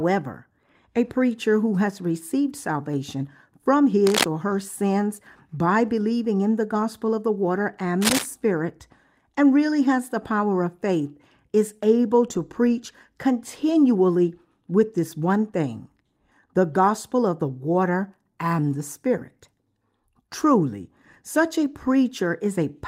However, a preacher who has received salvation from his or her sins by believing in the gospel of the water and the Spirit, and really has the power of faith, is able to preach continually with this one thing the gospel of the water and the Spirit. Truly, such a preacher is a